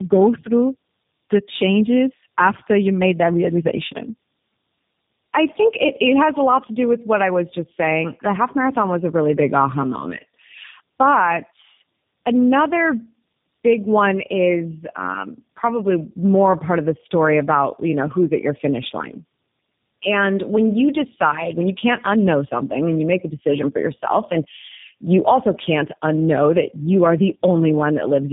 go through the changes after you made that realization? I think it, it has a lot to do with what I was just saying. The half marathon was a really big aha moment. But another big one is um, probably more part of the story about, you know, who's at your finish line. And when you decide, when you can't unknow something and you make a decision for yourself, and you also can't unknow that you are the only one that lives